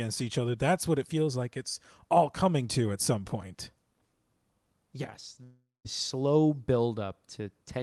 against each other, that's what it feels like it's all coming to at some point. Yes, this slow build up to